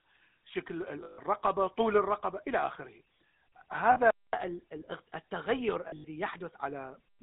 شكل الرقبه طول الرقبه الى اخره هذا التغير الذي يحدث على